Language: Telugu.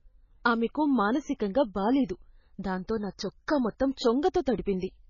ఆమెకు మానసికంగా బాలేదు, దాంతో నా చొక్కా మొత్తం చొంగతో తడిపింది.